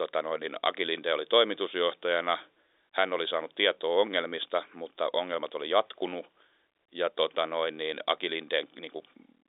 tota noin, niin Aki Linde oli toimitusjohtajana, hän oli saanut tietoa ongelmista, mutta ongelmat oli jatkunut ja tota noin, niin Aki Lindeen niin kuin